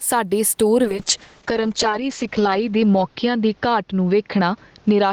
ਸਾਡੇ ਸਟੋਰ ਵਿੱਚ ਕਰਮਚਾਰੀ ਸਿਖਲਾਈ ਦੇ ਮੌਕੀਆਂ ਦੀ ਘਾਟ ਨੂੰ ਵੇਖਣਾ